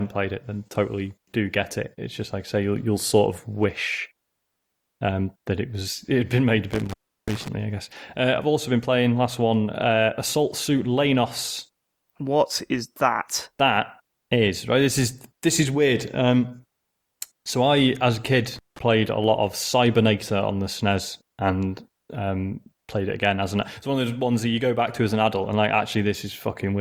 haven't played it, then totally do get it. It's just like say you'll you'll sort of wish um, that it was it had been made a bit recently, I guess. Uh, I've also been playing last one, uh, Assault Suit Leynos. What is that? That is right. This is this is weird. Um, so I, as a kid, played a lot of Cybernator on the SNES and um, played it again as an. It's one of those ones that you go back to as an adult and like, actually, this is fucking